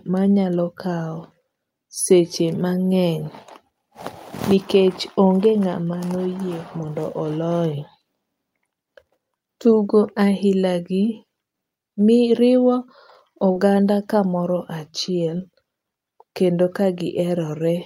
manyalokao seche mang'eny nikech onge ng'ama noyie mondo oloe. Tugo ailagi riwo oganda kamoro achiel kendo ka giherore